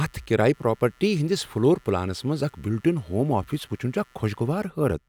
اتھ کرایہ پراپرٹی ہٕنٛدس فلور پلانس منٛز اکھ بلٹ ان ہوم آفس وٕچھن چھ اکھ خوشگوار حیرت۔